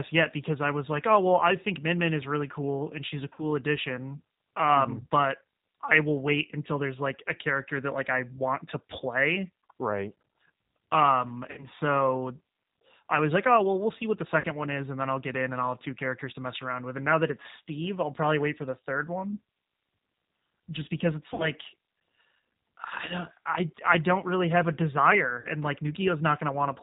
yet because I was like, oh well, I think Min Min is really cool and she's a cool addition. Um, mm. but I will wait until there's like a character that like I want to play. Right. Um, so I was like, oh well, we'll see what the second one is, and then I'll get in and I'll have two characters to mess around with. And now that it's Steve, I'll probably wait for the third one, just because it's like I don't I I don't really have a desire, and like Nukio's not going to want to